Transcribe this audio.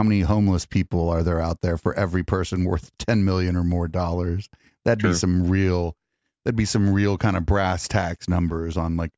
many homeless people are there out there for every person worth ten million or more dollars? That'd be some real that'd be some real kind of brass tacks numbers on like